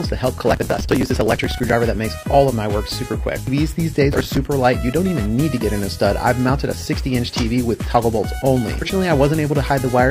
to help collect the dust. So use this electric screwdriver that makes all of my work super quick. TVs these days are super light. You don't even need to get in a stud. I've mounted a 60 inch TV with toggle bolts only. Fortunately, I wasn't able to hide the wires